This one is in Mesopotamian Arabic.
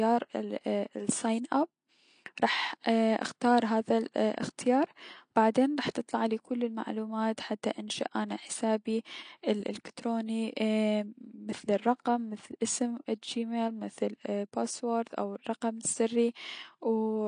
خيار ال ساين اب راح اختار هذا الأخيار بعدين راح تطلعلي كل المعلومات حتى اني انشئ حسابي الألكتروني مثل الرقم مثل لأسم الجيميل مثل الباسوورد و او الرقم السري ووو